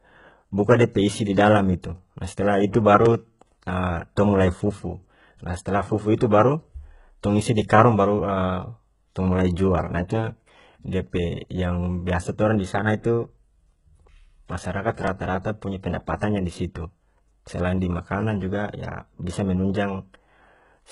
buka dia pe isi di dalam itu nah setelah itu baru tong mulai fufu nah setelah fufu itu baru tong isi di karung baru tong mulai jual nah itu dia pe yang biasa torang di sana itu masyarakat rata rata punya pendapatannya di situ selain di makanang juga yah bisa menunjang